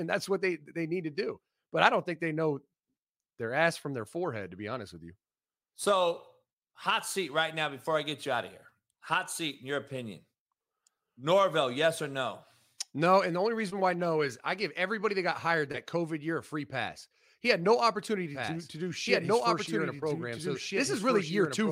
and that's what they they need to do. But I don't think they know their ass from their forehead, to be honest with you. So, hot seat right now. Before I get you out of here, hot seat in your opinion, Norvell, yes or no? No, and the only reason why no is I give everybody that got hired that COVID year a free pass. He had no opportunity to do, to do shit his first year in a program. So this is really year two